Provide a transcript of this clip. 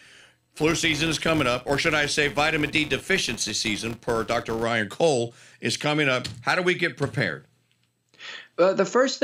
flu season is coming up, or should I say, vitamin D deficiency season, per Dr. Ryan Cole, is coming up. How do we get prepared? Uh, the first